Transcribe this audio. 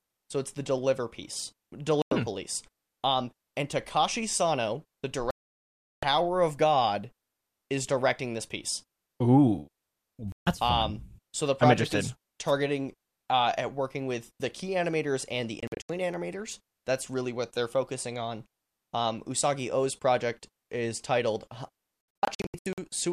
So it's the Deliver piece, Deliver hmm. Police. Um, and Takashi Sano, the director Tower of God, is directing this piece. Ooh, well, that's fun. Um, so the project is targeting uh, at working with the key animators and the in between animators. That's really what they're focusing on. Um, Usagi O's project is titled Hachimitsu